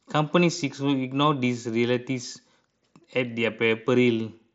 companies ignore these realities at their peril